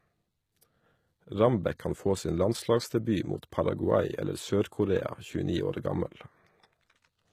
Rambekk kan få sin landslagsdebut mot Paraguay eller Sør-Korea, 29 år gammel.